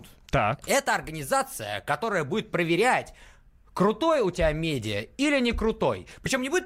Так. Это организация, которая будет проверять, крутой у тебя медиа или не крутой. Причем не будет